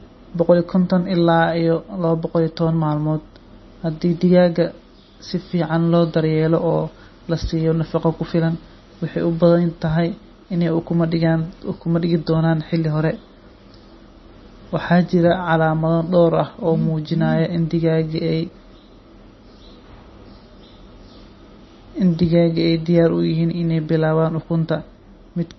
boqol iyo kontan ila labo iyo taban malmood hadi diagag sifican lo daryeelo o lasiyo nafaqa kufilan waxay ubahantahay inay ukuma digan ukuma digi donan xili hore waxa jira calamda dowr ah o mujinayo in digaga ay diyar uyahin in ay bilaban ukuunta mid